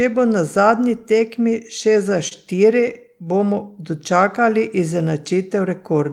Če bo na zadnji tekmi še za štiri, bomo dočakali izenačitev rekorda.